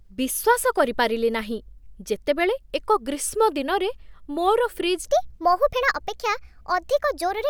ବିଶ୍ୱାସ କରିପାରିଲି ନାହିଁ, ଯେତେବେଳେ, ଏକ ଗ୍ରୀଷ୍ମ ଦିନରେ, ମୋର ଫ୍ରିଜ୍‌ଟି ମହୁଫେଣା ଅପେକ୍ଷା ଅଧିକ ଜୋର୍‌ରେ